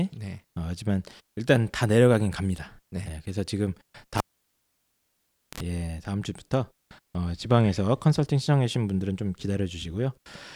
네. 어, 하지만 일단 다 내려가긴 갑니다. 네. 네, 그래서 지금 다음 예, 다음 주부터 어, 지방에서 컨설팅 신청해 주신 분들은 좀 기다려 주시고요.